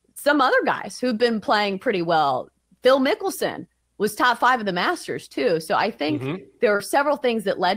some other guys who've been playing pretty well. Phil Mickelson was top five of the Masters, too. So I think mm-hmm. there are several things that led